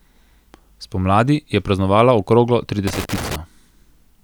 Spomladi je praznovala okroglo tridesetico.